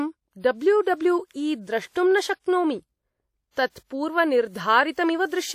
W W E द्रष्टुं न शक्नोमि। तत् पूर्वनिर्धारितमिव दृश्यते।